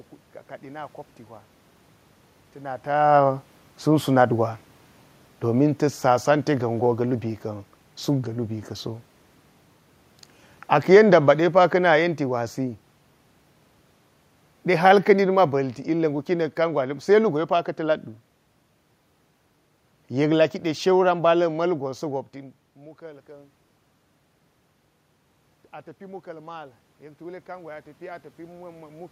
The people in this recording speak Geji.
go kadi jel kopti gwa ta̱na sunsu nat gwa domin ta̱s sa sante ga̱n go ga̱ lubi ka̱m suk ga̱ lubi ka̱ so. A ka yen, dabba we fa ka na yen na̱ma gwasi de haka ka̱ nitma ba̱lti ilga̱ nguki na̱k kan gwe a fla̱m wu se lugwe ka̱ ta̱lat wu yek laki shura mbala̱n malgon ka̱n sa goptina ma̱ kalkan na ta̱ pi muka̱l mal yek ta wule kangwe ata pi